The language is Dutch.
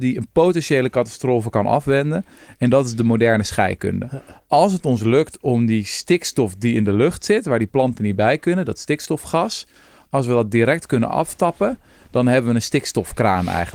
die een potentiële catastrofe kan afwenden. En dat is de moderne scheikunde. Als het ons lukt om die stikstof die in de lucht zit, waar die planten niet bij kunnen, dat stikstofgas, als we dat direct kunnen aftappen, dan hebben we een stikstofkraan eigenlijk.